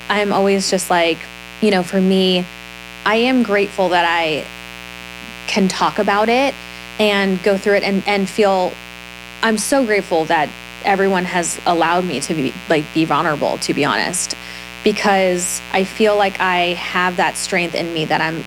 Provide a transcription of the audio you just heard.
I'm always just like, you know, for me, I am grateful that I can talk about it and go through it and and feel I'm so grateful that everyone has allowed me to be like be vulnerable to be honest because I feel like I have that strength in me that I'm